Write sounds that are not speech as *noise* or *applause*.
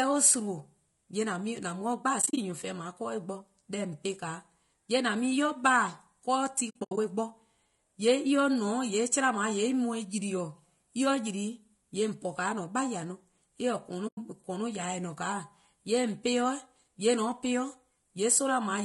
or suma'-', *hesitation* :yee' :an mu 'de :bhasi' wlon+ :dao' 'de on bo, deh :on po-ih 'de :yee' :an mu-ih ba-dih: 'do ti :bei: bo, :yee' :mor en :ne 'o :yee' 'chlan :dao' or mu-ih :yli-dih:, :mor or :yli-dih-' :yee' :on po 'de :an-a' 'beheh: 'i, en :ne *hesitation* :koano'-yor-eh :eh :ne-a 'o :yee' :on po-ih 'de 'weh, :yee' :mor :on po-ih 'de, soma' :dao' :mor